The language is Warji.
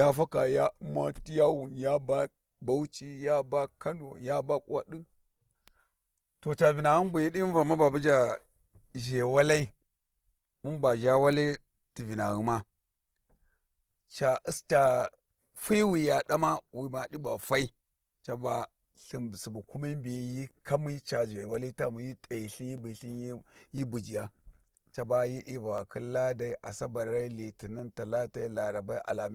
faka ya u'ma ti yawun yaba Bauchi yaba kano yaba kuwa din. To vinaghun bu hyi d'i va maba bujja zhewalai, mun ba zha wali ti vinaghuma ca fi wiya dama wi maɗi va fai va lthin subu kumi mbiyayi hyi kami ca zhewali taghumi hyi t'ayin lthin hyi bi lthin hyi bujiya caba hyi ɗi va ghikhin Ladai, Asabarai, Lihinin Tallatai, Larabai, Alamis.